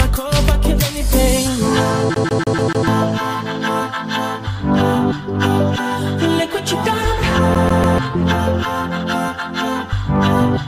I'm a, I'm